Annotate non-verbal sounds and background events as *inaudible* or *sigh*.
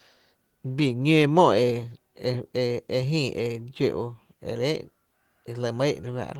Bii ñóó mó e e *hesitation* e jïï e dxó ú e re éé’n, jlí’ my éé’,